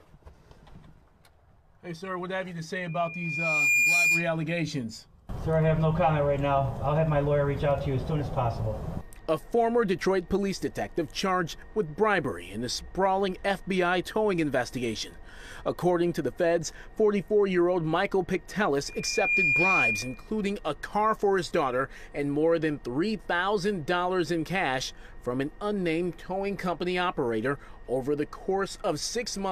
Hey, sir, what have you to say about these uh, bribery allegations? Sir, I have no comment right now. I'll have my lawyer reach out to you as soon as possible a former Detroit police detective charged with bribery in a sprawling FBI towing investigation. According to the feds, 44 year old Michael Pacteles accepted bribes, including a car for his daughter and more than $3,000 in cash from an unnamed towing company operator over the course of six